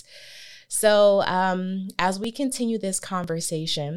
So, um, as we continue this conversation,